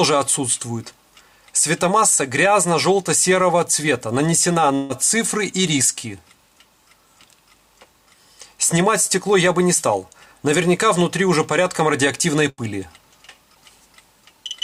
тоже отсутствует. Светомасса грязно-желто-серого цвета, нанесена на цифры и риски. Снимать стекло я бы не стал – Наверняка внутри уже порядком радиоактивной пыли.